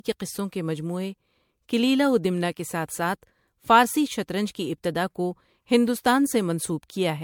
کے قصوں کے مجموعے کلیلہ و دمنہ کے ساتھ ساتھ فارسی شطرنج کی ابتداء کو ہندوستان سے منسوب کیا ہے۔